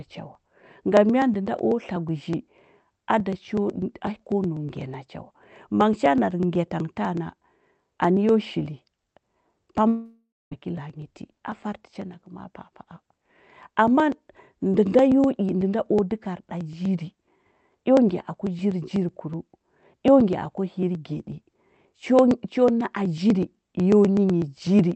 cha wa. Ngam mya? Ndə o tla gəzhi, a da cho a ko nau ngya na ha wa. Mangə cha nar nghə ngyata nghə ta na, anə yo shili, pam ki la a nyi ti, a fartə ha a kə ma a pa apa a. Amma ndə nda yo i ndə nda o dəkar ɗa jiri, eo ngya aku jiri jirikuru, eo ngya aku hirgyaɗi. Cho na na a jiri, yo nə nyi jiri.